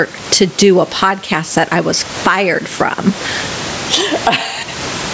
work to do a podcast that I was fired from.